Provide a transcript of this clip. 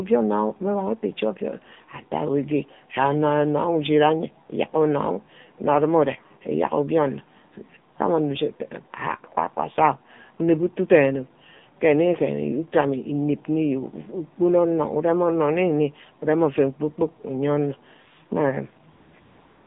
obîono mme bong îche obiono. atte wor je siana na obîono odordum unem. eyerk obîono. ami ute hah wunah aka asa o. unep utu dene o keni-keni utu ame înep niyo ugbono onor urem onor nni-nni. urem oven kpor-kpork uye onor